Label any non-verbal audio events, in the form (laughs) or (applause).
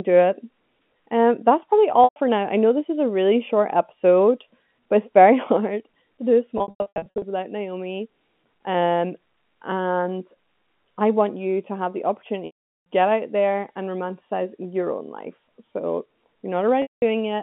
do it. Um, that's probably all for now. I know this is a really short episode, but it's very (laughs) hard to do a small talk episode without Naomi. Um, and I want you to have the opportunity get out there and romanticize your own life. So you're not already doing it.